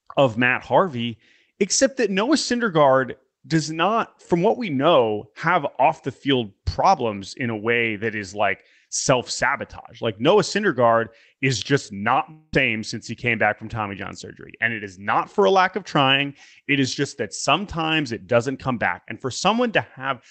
of Matt Harvey except that Noah Syndergaard does not, from what we know, have off the field problems in a way that is like self sabotage. Like Noah Syndergaard is just not same since he came back from Tommy John surgery. And it is not for a lack of trying. It is just that sometimes it doesn't come back. And for someone to have